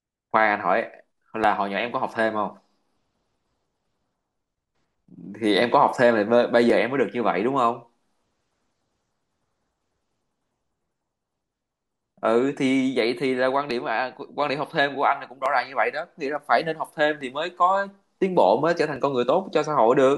khoan anh hỏi là hồi nhỏ em có học thêm không thì em có học thêm thì mới- bây giờ em mới được như vậy đúng không ừ thì vậy thì là quan điểm à, quan điểm học thêm của anh là cũng rõ ràng như vậy đó nghĩa là phải nên học thêm thì mới có tiến bộ mới trở thành con người tốt cho xã hội được